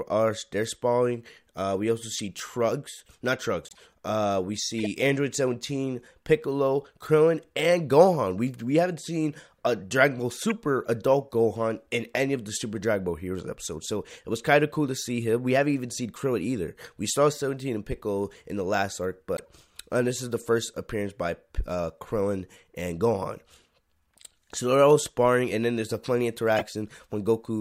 are, they're sparring. Uh, we also see trucks not trucks. Uh, we see Android 17, Piccolo, Krillin, and Gohan. We we haven't seen a Dragon Ball Super adult Gohan in any of the Super Dragon Ball Heroes episodes, so it was kind of cool to see him. We haven't even seen Krillin either. We saw 17 and Piccolo in the last arc, but and uh, this is the first appearance by uh, Krillin and Gohan. So they're all sparring, and then there's a funny interaction when Goku